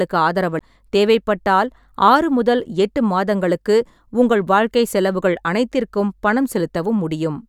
ஆதரவளிக்கவும், தேவைப்பட்டால், ஆறு முதல் எட்டு மாதங்களுக்கு உங்கள் வாழ்க்கை செலவுகள் அனைத்திற்கும் பணம் செலுத்தவும் முடியும்.